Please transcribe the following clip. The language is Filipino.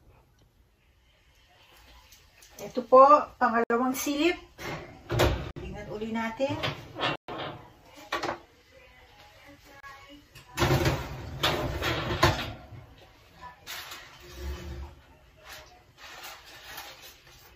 Ito po, pangalawang silip. Tingnan uli natin.